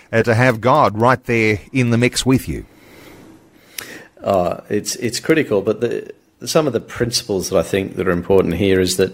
uh, to have God right there in the mix with you? Uh, it's it's critical, but the, some of the principles that I think that are important here is that,